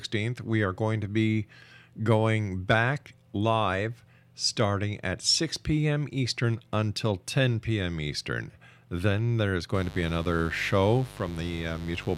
16th, we are going to be going back live starting at 6 p.m. Eastern until 10 p.m. Eastern. Then there is going to be another show from the uh, Mutual